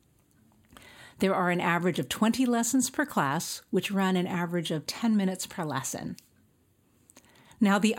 There are an average of 20 lessons per class, which run an average of 10 minutes per lesson. Now, the